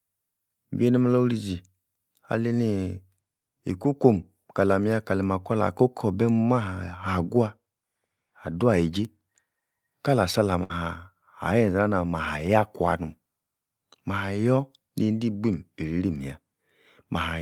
iweinim lorizi, alenii ikukwom kalam-yah kali-makwa-la kokorbeh momah haah haguah, adua-eije, kalasala-maah ayenza ah-nah nah-meh, mah-yakwua no'm mah-yor neidibuim eireirim yah,